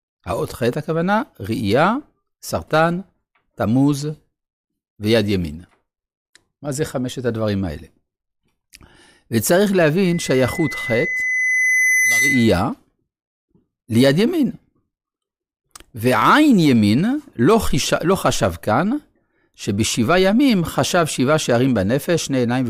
האות ח' הכוונה, ראייה, סרטן, תמוז ויד ימין. מה זה חמשת הדברים האלה? וצריך להבין שייכות ח' בראייה, ליד ימין. ועין ימין לא, חיש... לא חשב כאן, שבשבעה ימים חשב שבעה שערים בנפש, שני עיניים